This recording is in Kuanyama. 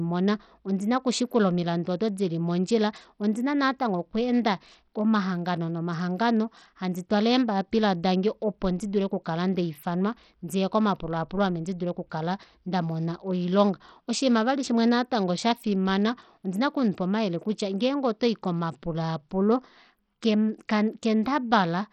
okwiimona ondina okushikula omilandu odo dili mondjila ondina natango okweenda komahangano nomahangano handi twala eembapila dange opo ndidule okukala ndaifanwa ndiye komapulaapulo ame ndidule okukala ndamona oilonga oshinima shimwe vali natango shafimana ondina okumupa omayele kutya ngeenge otoyi komapulaapulo kendabala